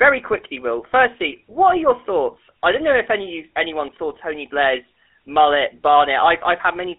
very quickly, Will. Firstly, what are your thoughts? I don't know if any you anyone saw Tony Blair's mullet barnet. I've I've had many